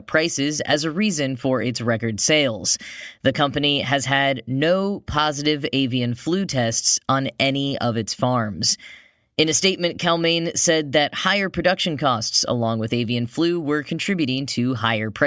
prices as a reason for its record sales. The company has had no positive avian flu tests on any of its farms. In a statement, Cal-Maine said that higher production costs along with avian flu were contributing to higher